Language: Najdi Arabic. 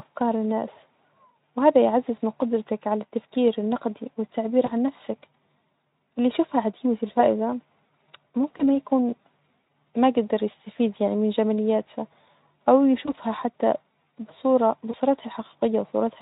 وأفكار الناس، وهدا يعزز قدرتك علي التفكير النقدي والتعبير عن نسك اللي يشوفها عديمة الفائدة، ممكن ما يكون ما جدر يستفيد يعني من جمالياتها، أو يشوفها حتي بصورتها الحقيقية بصورتها